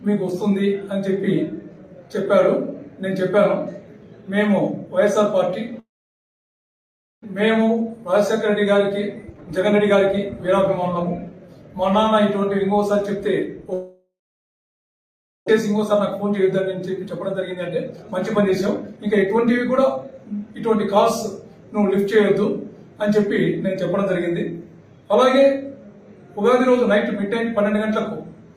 మీకు వస్తుంది అని చెప్పి చెప్పాడు నేను చెప్పాను మేము వైఎస్ఆర్ పార్టీ మేము రాజశేఖర రెడ్డి గారికి జగన్ రెడ్డి గారికి వీరాభిమానులము మా నాన్న ఇటువంటి ఇంకోసారి చెప్తే దయచేసి ఇంకోసారి నాకు ఫోన్ చేయొద్దని నేను చెప్పి చెప్పడం జరిగింది అంటే మంచి పని చేసాం ఇంకా ఎటువంటివి కూడా ఇటువంటి కాల్స్ నువ్వు లిఫ్ట్ చేయొద్దు అని చెప్పి నేను చెప్పడం జరిగింది అలాగే ఉగాది రోజు నైట్ మిడ్ నైట్ పన్నెండు గంటలకు